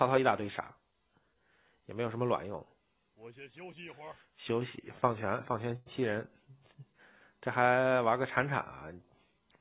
操一大堆杀，也没有什么卵用。我先休息一会儿，休息放权放权七人，这还玩个铲铲啊？